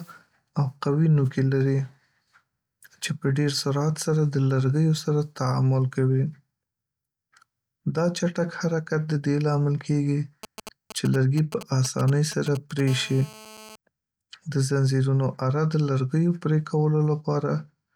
او قوي نوکي لري چې په ډېر سرعت سره د لرګیو سره تعامل کوي دا چټک حرکت د دې لامل کېږي چې لرګی په آسانۍ سره پرې شي. د ځنځیرونو اره د لرګیو پرې کولو لپاره